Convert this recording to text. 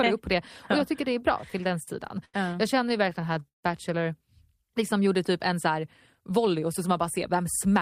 följa upp på det. Och jag tycker det är bra till den sidan. Mm. Jag känner ju verkligen här att Bachelor liksom gjorde typ en så här volley och så, ska man bara se, vem